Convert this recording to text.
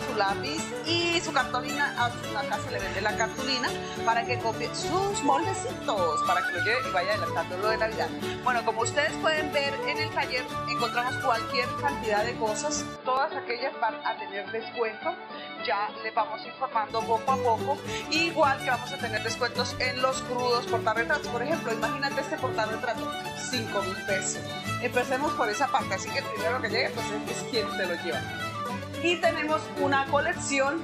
su lápiz y su cartulina. Acá se le vende la cartulina para que copie sus moldecitos, para que lo lleve y vaya adelantando lo de Navidad. Bueno, como ustedes pueden ver en el taller, encontramos cualquier cantidad de cosas. Todas aquellas van a tener descuento ya le vamos informando poco a poco. Igual que vamos a tener descuentos en los crudos portarretratos. Por ejemplo, imagínate este portarretrato, 5 mil pesos. Empecemos por esa parte, así que el primero que llegue pues es quien te lo lleva. Y tenemos una colección